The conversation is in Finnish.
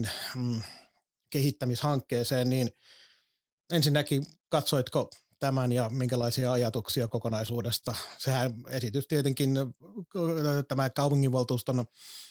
mm, kehittämishankkeeseen, niin ensinnäkin katsoitko tämän ja minkälaisia ajatuksia kokonaisuudesta? Sehän esitys tietenkin tämä kaupunginvaltuuston